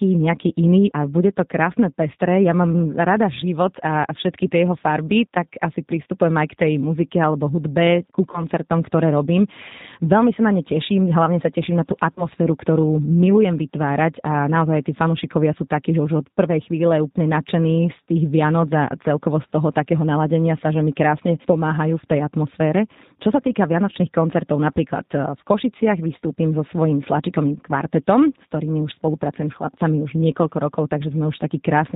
nejaký iný a bude to krásne pestré. Ja mám rada život a všetky tie jeho farby, tak asi pristupujem aj k tej muzike alebo hudbe, ku koncertom, ktoré robím. Veľmi sa na ne teším, hlavne sa teším na tú atmosféru, ktorú milujem vytvárať a naozaj tí fanúšikovia sú takí, že už od prvej chvíle úplne nadšení z tých Vianoc a celkovo z toho takého naladenia sa, že mi krásne pomáhajú v tej atmosfére. Čo sa týka vianočných koncertov, napríklad e, v Košiciach vystúpim so svojím slačikovým kvartetom, s ktorými už spolupracujem s chlapcami už niekoľko rokov, takže sme už taký krásny